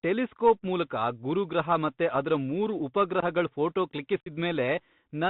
telescope ಮೂಲಕ ಗುರು ಗ್ರಹ ಮತ್ತೆ ಅದ್ರ ಮೂರು ಉಪಗ್ರಹಗಳ್ ಫೋಟೋ ಕ್ಲಿಕ್ಕಿಸಿದ್ಮೇಲೆ